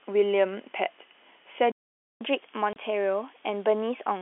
William Pett Cedric Monteiro and Bernice Ong